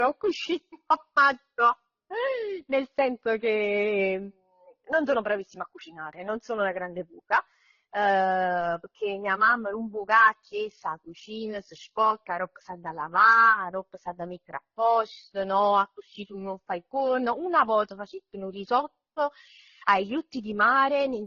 non cucino affatto. Nel senso che non sono bravissima a cucinare, non sono una grande cuoca. Pecchè mia mamma romp 'o cacchio ess, 'a cucina, s' sporca, aropp s'adda lavà, aropp s'adda mettere appost. No accussì nun 'o fai buono. Una vota faciett nu risott ai frutti di mare, niente